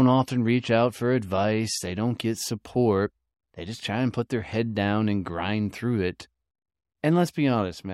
often reach out for advice, they don't get support. They just try and put their head down and grind through it. And let's be honest,